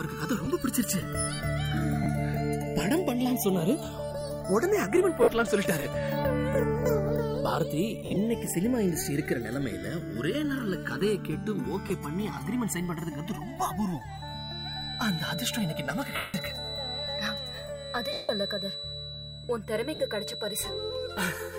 அவருக்கு கதை ரொம்ப பிடிச்சிருச்சு படம் பண்ணலாம்னு சொன்னாரு உடனே அக்ரிமெண்ட் போட்டலான்னு சொல்லிட்டாரு பாரதி இன்னைக்கு சினிமா இண்டஸ்ட்ரி இருக்கிற நிலைமையில ஒரே நாள்ல கதையை கேட்டு ஓகே பண்ணி அக்ரிமெண்ட் சைன் பண்றதுங்கிறது ரொம்ப அபூர்வம் அந்த அதிர்ஷ்டம் இன்னைக்கு நமக்கு கிடைச்சிருக்கு அதிர்ஷ்டம் இல்ல கதர் உன் திறமைக்கு கிடைச்ச பரிசு